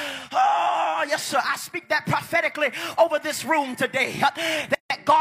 oh, yes, sir. I speak that prophetically over this room today. Uh, that God's